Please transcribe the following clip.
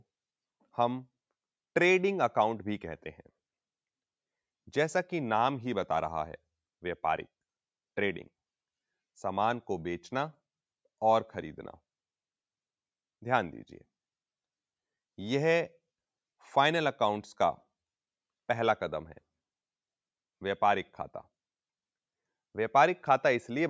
हम trading account भी कहते हैं जैसा कि नाम ही बता रहा है व्यापारिक ट्रेडिंग सामान को बेचना और खरीदना ध्यान दीजिए यह फाइनल अकाउंट्स का पहला कदम है व्यापारिक खाता व्यापारिक खाता इसलिए